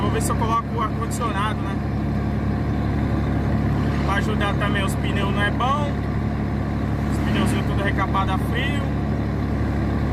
vou ver se eu coloco o ar-condicionado, né? Pra ajudar também os pneus não é bom. Os pneuzinhos tudo recapado a frio.